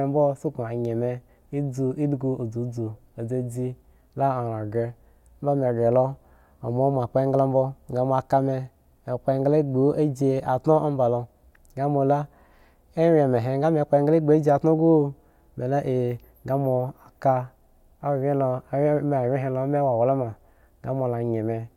mebo sko ko yi oado zuzu ami a kpo engla bmo tea mo ko mi mi kpo engla gbo aji a tno emba lo ga mo ga ohme mi ga mi engla gbo ari tno go hw a awyen la aw wa ma